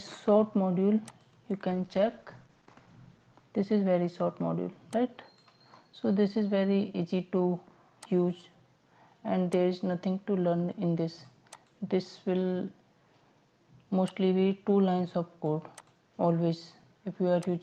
short module you can check this is very short module right so this is very easy to use and there is nothing to learn in this this will mostly be two lines of code always if you are